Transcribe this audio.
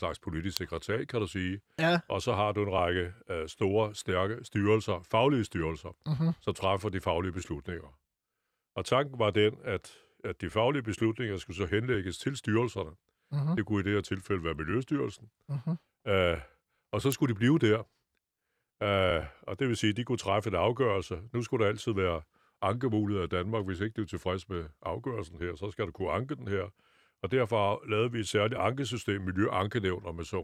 slags politisk sekretær, kan du sige. Ja. Og så har du en række øh, store, stærke styrelser, faglige styrelser, mm-hmm. som træffer de faglige beslutninger. Og tanken var den, at, at de faglige beslutninger skulle så henlægges til styrelserne. Mm-hmm. Det kunne i det her tilfælde være Miljøstyrelsen. Mm-hmm. Øh, og så skulle de blive der. Øh, og det vil sige, at de kunne træffe en afgørelse. Nu skulle der altid være ankemuligheder i Danmark. Hvis ikke du er tilfreds med afgørelsen her, så skal du kunne anke den her. Og derfor lavede vi et særligt ankesystem, miljøankenævn, om man så